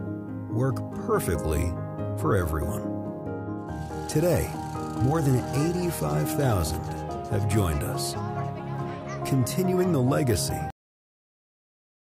work perfectly for everyone. Today, more than 85,000 have joined us, continuing the legacy themselves